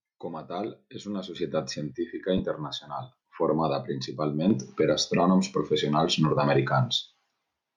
Com a tal és una societat científica internacional formada principalment per astrònoms professionals nord-americans.